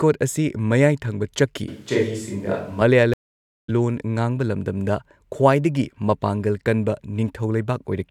ꯑꯁꯤ ꯃꯌꯥꯏ ꯊꯪꯕ ꯆꯛꯀꯤ ꯆꯍꯤꯁꯤꯡꯗ ꯃꯂꯌꯥꯂꯝ ꯂꯣꯟ ꯉꯥꯡꯕ ꯂꯝꯗꯝꯗ ꯈ꯭ꯋꯥꯏꯗꯒꯤ ꯃꯄꯥꯡꯒꯜ ꯀꯟꯕ ꯅꯤꯡꯊꯧ ꯂꯩꯕꯥꯛ ꯑꯣꯏꯔꯛꯈꯤ꯫